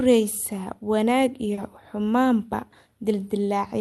uraysaa wanaag iyo xumaanba dildilaacyadooda.